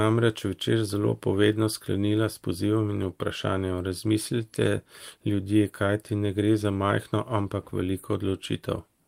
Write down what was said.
namreč večer zelo povedno sklenila s pozivom in vprašanjem: 'Razmislite, ljudje, kajti ne gre za majhno, ampak veliko odločitev!